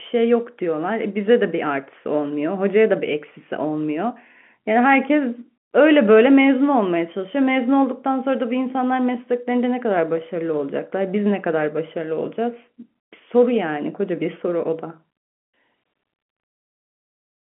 şey yok diyorlar. E, bize de bir artısı olmuyor, hocaya da bir eksisi olmuyor. Yani herkes öyle böyle mezun olmaya çalışıyor. Mezun olduktan sonra da bu insanlar mesleklerinde ne kadar başarılı olacaklar, biz ne kadar başarılı olacağız? Bir soru yani, koca bir soru o da.